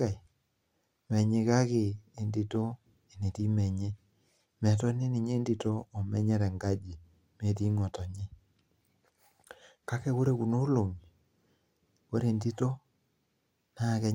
enkae, menyikaki entito enetii menye, metoni ninye entito o menye tenkaji metii ng'otonye. Kake ore kuna olong'i, ore entito naa